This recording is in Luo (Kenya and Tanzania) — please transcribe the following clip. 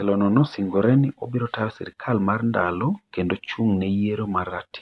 Jatelono neosingre ni obiro tayo sirkal mar ndalo kendo chung neyiero mar ratiro.